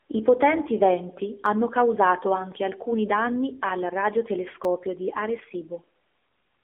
I potenti venti hanno causato anche alcuni danni al radiotelescopio di Arecibo.